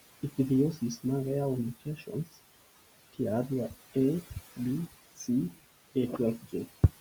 ichthyosis naa keyau mutations tiatu ABCA12 gene.